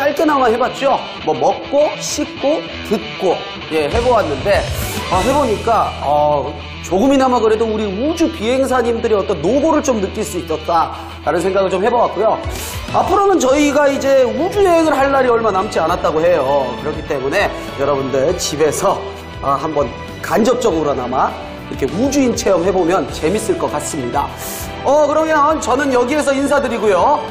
짧게나마 해봤죠. 뭐 먹고, 씻고, 듣고 예 해보았는데 아, 해보니까 어, 조금이나마 그래도 우리 우주 비행사님들의 어떤 노고를 좀 느낄 수 있었다라는 생각을 좀 해보았고요. 앞으로는 저희가 이제 우주 여행을 할 날이 얼마 남지 않았다고 해요. 그렇기 때문에 여러분들 집에서 아, 한번 간접적으로나마 이렇게 우주인 체험해보면 재밌을 것 같습니다. 어, 그러면 저는 여기에서 인사드리고요.